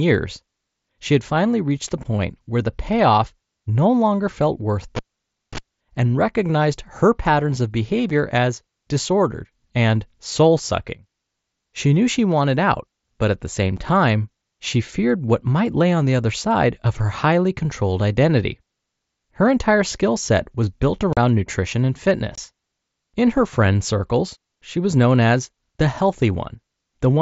years. She had finally reached the point where the payoff no longer felt worth the and recognized her patterns of behavior as disordered and soul sucking. She knew she wanted out, but at the same time, she feared what might lay on the other side of her highly controlled identity. Her entire skill set was built around nutrition and fitness. In her friend circles, she was known as the healthy one, the one